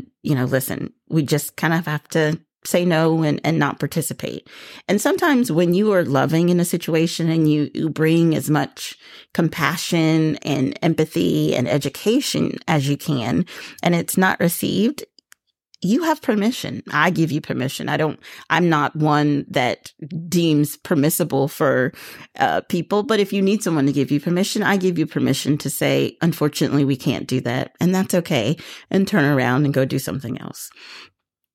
you know, listen, we just kind of have to say no and, and not participate. And sometimes when you are loving in a situation and you, you bring as much compassion and empathy and education as you can, and it's not received, you have permission. I give you permission. I don't, I'm not one that deems permissible for uh, people, but if you need someone to give you permission, I give you permission to say, unfortunately, we can't do that. And that's okay. And turn around and go do something else.